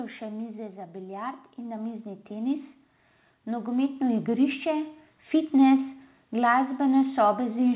še mize za biljard in namizni tenis, nogometno igrišče, fitnes, glasbene sobe z